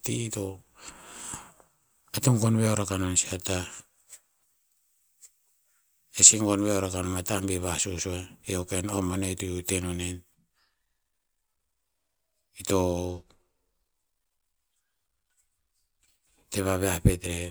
ti to, e to gon veho rakah nom si a tah. Eh sih gon veho rakah no a tah bi vasus oah. I o ken o boneh eo to iu te no nen. Ito, te vaviah pet rer.